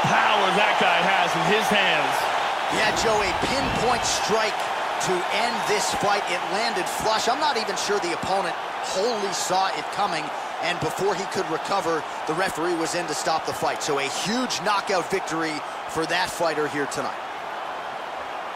power that guy has in his hands. Yeah, Joe, a pinpoint strike to end this fight. It landed flush. I'm not even sure the opponent wholly saw it coming and before he could recover, the referee was in to stop the fight. So a huge knockout victory for that fighter here tonight.